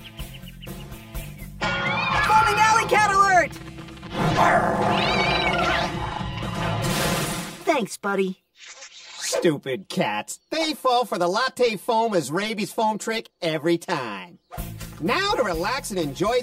Foaming Alley Cat alert! Thanks, buddy. Stupid cats. They fall for the latte foam as rabies foam trick every time. Now to relax and enjoy